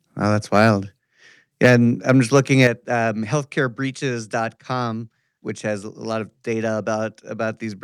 wow that's wild yeah and i'm just looking at um, healthcarebreaches.com which has a lot of data about about these